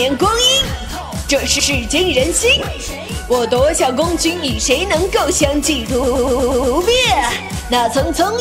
年光阴，这世间人心，我夺下功勋与谁能够相敬如宾。那匆匆